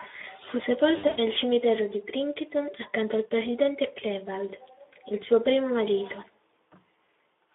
Fu sepolta nel cimitero di Princeton accanto al presidente Cleveland, il suo primo marito.